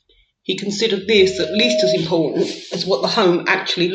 He considered this at least as important as what the home actually